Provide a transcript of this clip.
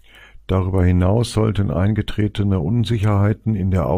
Darüber hinaus sollten eingetretene Unsicherheiten in der